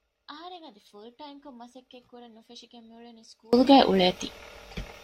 އަހަރެން އަދި ފުލް ޓައިމްކޮށް މަސައްކަތްކުރަން ނުފެށިގެން މިއުޅެނީ ސްކޫލުގައި އުޅޭތީ